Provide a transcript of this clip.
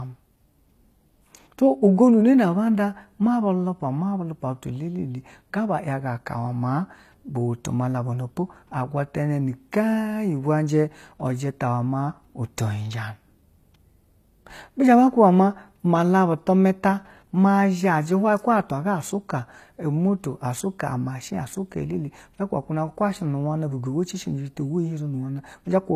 mu iyi elele anda ma bi lapa wenenpe malabi agwatana na keyi ibwe ma to uhujanu, bu zha ba ku ba ma malabi ti mu ta kwo atwa ga shiu ka moto ko atwa ga swu mashini kwo ya shi wana bu ga woce shi ni jita bo shi tono ba laya wenepo